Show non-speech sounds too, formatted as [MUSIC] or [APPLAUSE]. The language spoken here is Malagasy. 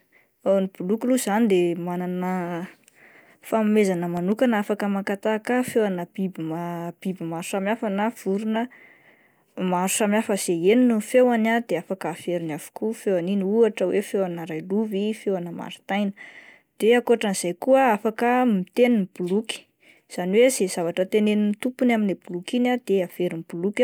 [HESITATION] ny bololy aloha izany ah de manana fanomezana manokana afaka maka tahaka feona biby ma-biby maro samy hafa na vorona maro samy hafa izay henony ny feoany ah de afaka averiny avokoa ny feon'iny ohatra hoe feona railovy, feona maritaina, de akotran'izay koa afaka miteny ny boloky izany hoe izay zavatra tenenin'ny tompony amin'ilay boloky iny de averin'ny boloky